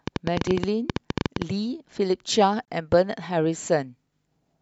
Madeleine Lee Philip Chia and Bernard Harrison